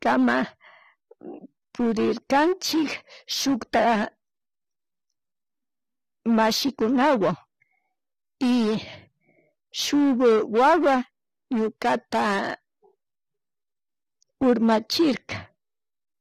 kama purirkanchik shuta mashikunawan y shuk wawa ñukata urmachirka